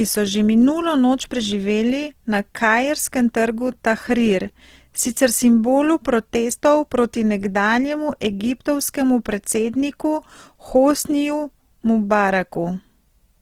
ki so že minulo noč preživeli na kairskem trgu Tahrir, sicer simbolu protestov proti nekdanjemu egiptovskemu predsedniku Hosniju Mubaraku.